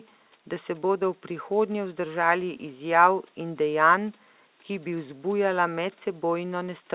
da se bodo v prihodnje vzdržali izjav in dejanj, ki bi vzbujala medsebojno